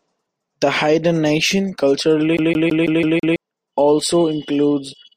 The Haida Nation, culturally, also includes